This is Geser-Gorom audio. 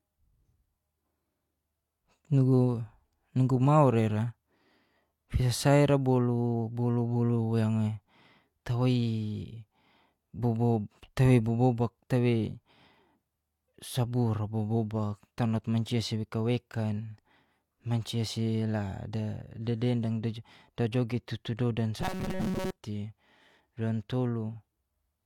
nugu maoraira bolu bolu bolu yang tawai bobobak tawai sabora bobobak tanot mancia siweka-wekan, mancia la dadendang dajoget tutu dodansa dan roti dan tolu